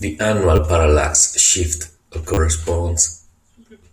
The annual parallax shift of corresponds